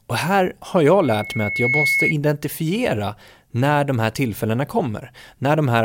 Och här har jag lärt mig att jag måste identifiera när de här tillfällena kommer. När de